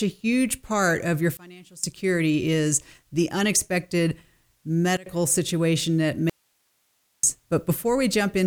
a huge part of your financial security is the unexpected medical situation that may But before we jump